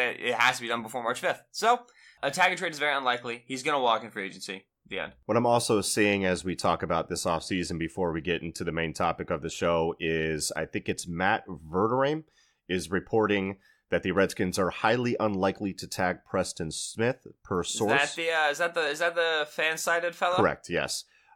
they, it has to be done before March 5th. So a tag and trade is very unlikely. He's going to walk in free agency. The end. What I'm also seeing as we talk about this offseason before we get into the main topic of the show is I think it's Matt Verderame is reporting that the Redskins are highly unlikely to tag Preston Smith per source. Is that the uh, is that the is that the fan sided fellow? Correct. Yes.